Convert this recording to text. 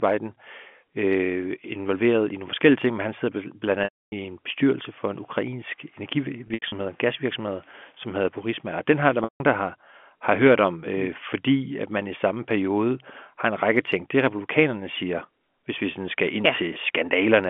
Biden øh, involveret i nogle forskellige ting, men han sidder blandt en bestyrelse for en ukrainsk energivirksomhed, gasvirksomhed, som hedder Burisma. Og den har der mange, der har, har hørt om, øh, fordi at man i samme periode har en række ting. Det republikanerne siger, hvis vi sådan skal ind ja. til skandalerne